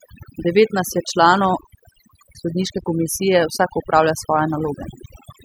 Devet nas je članov sodniške komisije, vsak opravlja svoje naloge.